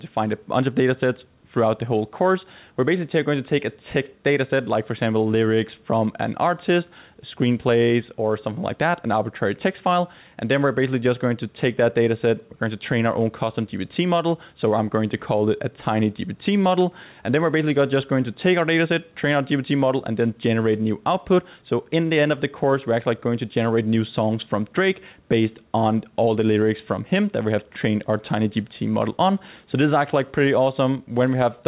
to find a bunch of data sets throughout throughout the whole course. We're basically going to take a text data set, like for example, lyrics from an artist, screenplays or something like that, an arbitrary text file. And then we're basically just going to take that data set, we're going to train our own custom GPT model. So I'm going to call it a tiny GPT model. And then we're basically just going to take our data set, train our GPT model, and then generate new output. So in the end of the course, we're actually going to generate new songs from Drake based on all the lyrics from him that we have trained our tiny GPT model on. So this is actually like pretty awesome. When we have